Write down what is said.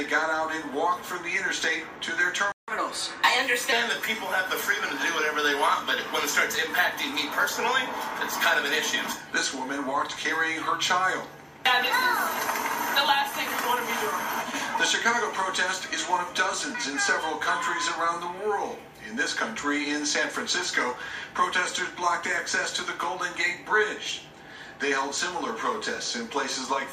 got out and walked from the interstate to their terminals. I understand that people have the freedom to do whatever they want, but when it starts impacting me personally, it's kind of an issue. This woman walked carrying her child. Yeah, this is the last thing we want to be doing. Chicago protest is one of dozens in several countries around the world. In this country, in San Francisco, protesters blocked access to the Golden Gate Bridge. They held similar protests in places like